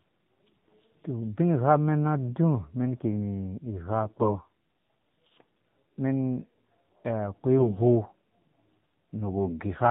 Tɔ ubing hamen na adu umɛn kini igha kpɔ umɛn akoi uwou nuku gika